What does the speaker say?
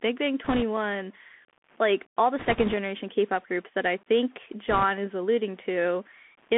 Big Bang 2NE1, like all the second generation K pop groups that I think Jon is alluding to